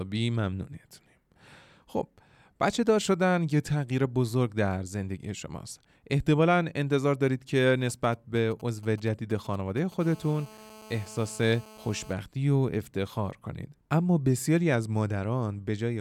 ممنونیتونیم خب بچه دار شدن یه تغییر بزرگ در زندگی شماست احتمالا انتظار دارید که نسبت به عضو جدید خانواده خودتون احساس خوشبختی و افتخار کنید اما بسیاری از مادران به جای